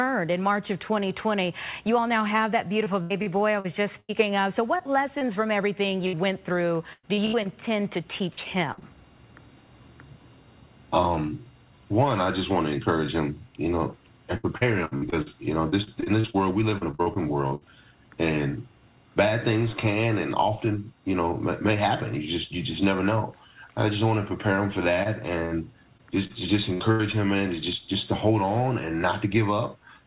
in March of 2020. You all now have that beautiful baby boy I was just speaking of. So, what lessons from everything you went through do you intend to teach him? Um, one, I just want to encourage him, you know, and prepare him because you know this in this world we live in a broken world, and bad things can and often, you know, may happen. You just you just never know. I just want to prepare him for that and just just encourage him and just just to hold on and not to give up.